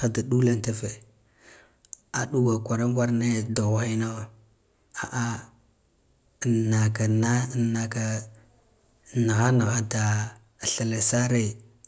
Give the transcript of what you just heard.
ɗule ife, aɗuwa kwaran kwarane duh way na a'a an naka na naka naha naha da thlasare